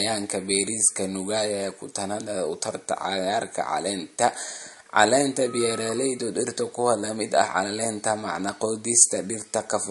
bariiska nuugaya, kutaannada urta cagaarka ah, caleenta caleenta, beeraleyda dhirta, kuwa lamid ah caleenta macdan qodista, digirta